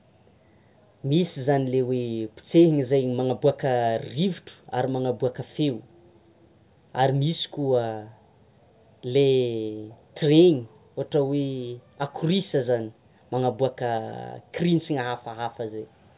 misy zany le hoe potserina zany manaboaka rivotro ary manaboaka feo, ary misy koa le tireny ohatra hoe akorisa zany; manaboaka kirintsana hafahafa zay.